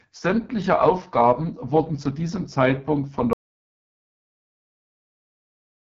Sämtliche Aufgaben wurden zu diesem Zeitpunkt von der